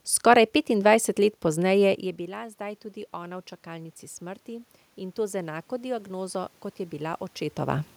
Skoraj petindvajset let pozneje je bila zdaj tudi ona v čakalnici smrti, in to z enako diagnozo, kot je bila očetova.